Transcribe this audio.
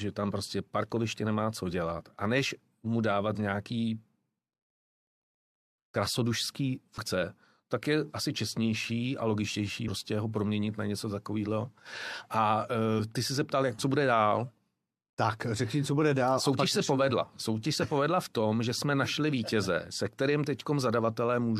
že tam prostě parkoviště nemá co dělat a než mu dávat nějaký krasodušský funkce, tak je asi čestnější a logičtější prostě ho proměnit na něco takového. A e, ty si zeptal, jak co bude dál. Tak, řekni, co bude dál. Soutěž se povedla. Soutěž se povedla v tom, že jsme našli vítěze, se kterým teď zadavatelé